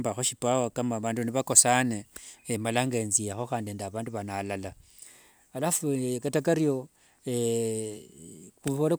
yamba shipower kama vandu nivakosane, emalanga thiainavo alala. Alafu kata kario, khuvole